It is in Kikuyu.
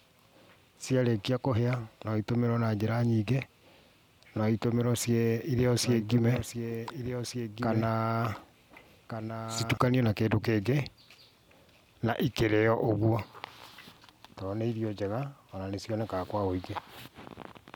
ciarĩkia kũhĩa no itũmĩrwo na njĩra nyingĩ, no itũmĩrwo irĩo ciĩ ngime, kana citukanio na kĩndũ kĩngĩ na ikĩrĩo ũguo, tondũ nĩ irio njega ona nĩ cionekaga kwa ũingĩ.